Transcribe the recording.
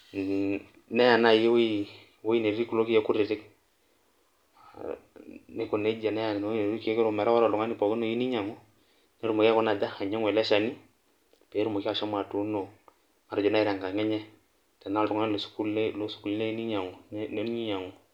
neya nkulie woi neiko nejia metaa ore pooki tomgani oyieu ninyangu netumoki ashomo atuuno eleshani matwjo twmkang enye na